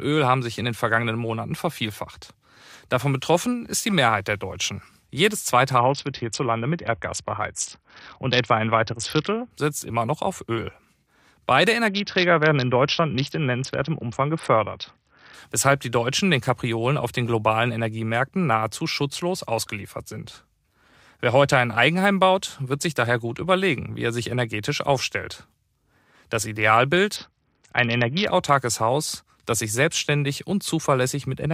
Öl haben sich in den vergangenen Monaten vervielfacht. Davon betroffen ist die Mehrheit der Deutschen. Jedes zweite Haus wird hierzulande mit Erdgas beheizt. Und etwa ein weiteres Viertel setzt immer noch auf Öl. Beide Energieträger werden in Deutschland nicht in nennenswertem Umfang gefördert. Weshalb die Deutschen den Kapriolen auf den globalen Energiemärkten nahezu schutzlos ausgeliefert sind. Wer heute ein Eigenheim baut, wird sich daher gut überlegen, wie er sich energetisch aufstellt. Das Idealbild, ein energieautarkes Haus, das sich selbstständig und zuverlässig mit